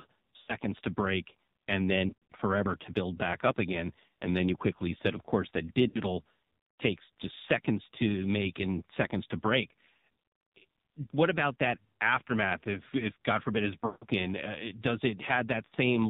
seconds to break, and then take forever to build back up again. And then you quickly said, of course, that digital takes just seconds to make and seconds to break. What about that aftermath? If, if God forbid, is broken, uh, does it have that same